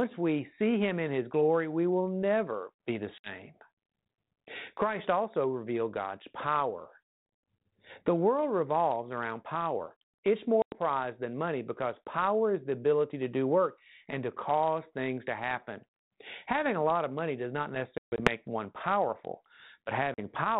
we see Him in His glory, we will never be the same. Christ also revealed God's power the world revolves around power. It's more prized than money because power is the ability to do work and to cause things to happen. Having a lot of money does not necessarily make one powerful, but having power